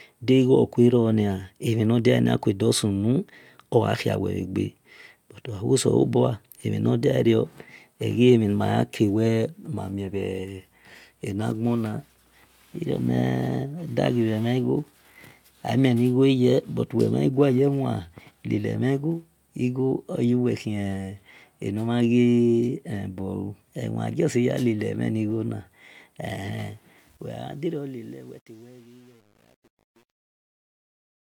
Day igho okue ro nia emhi bhi nia kue dor sunu ogha khawe bhe gbe ahuoselo bua emhi nor diarior eghi emhi ni ma yan kie wel ma mie bhe enagbona iruo meh daghe bhe mhen ghi amie ni gho ye but wel gha mhan ghi gua ye wan khian bhe mhen kho okhi yu wel khi omhan nor mhan khi lebo lu ewan ajusti ya lele lemhi gho na wel gha dirio lele nuwel gha kpokpe gbe yi emhen gho oghian le